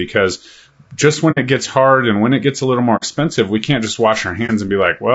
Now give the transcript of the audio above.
because just when it gets hard and when it gets a little more expensive, we can't just wash our hands and be like,